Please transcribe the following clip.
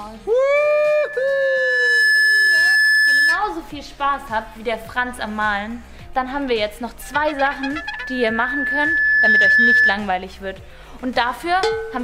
Wenn ihr genauso viel Spaß habt wie der Franz am Malen, dann haben wir jetzt noch zwei Sachen, die ihr machen könnt, damit euch nicht langweilig wird. Und dafür haben